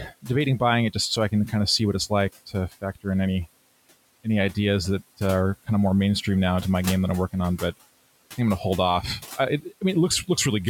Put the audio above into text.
debating buying it just so I can kind of see what it's like to factor in any any ideas that uh, are kind of more mainstream now into my game that I'm working on, but I think I'm gonna hold off. I, it, I mean, it looks looks really